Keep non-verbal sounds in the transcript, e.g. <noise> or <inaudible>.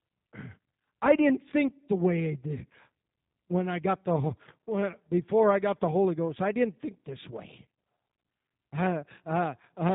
<clears throat> I didn't think the way I did when I got the when, before I got the Holy Ghost. I didn't think this way. Uh, uh, uh,